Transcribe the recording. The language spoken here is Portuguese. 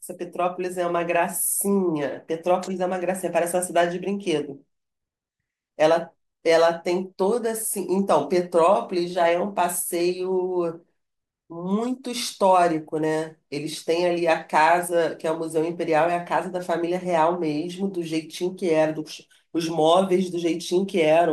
Petrópolis é uma gracinha. Petrópolis é uma gracinha, parece uma cidade de brinquedo. Ela, ela tem toda assim. Então, Petrópolis já é um passeio muito histórico, né? Eles têm ali a casa, que é o Museu Imperial, é a casa da família real mesmo, do jeitinho que era, dos, os móveis do jeitinho que eram,